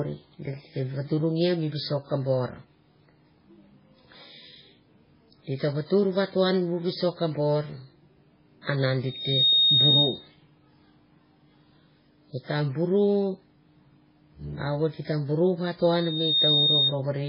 oir di tevatureng mi bisok kobor, gi ta vatoan mi ta visok kabor a na di te buru di ta buru a voit di ta buru vatoan mi ta- u rourouvar